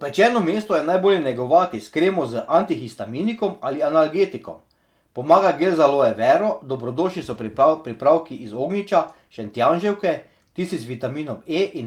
Opečeno mesto je najbolje negovati s kremo z antihistaminikom ali analgetikom, pomaga gel z aloje vero, dobrodošli so pripravki iz ognjiča, šentjanževke, tisti z vitaminom E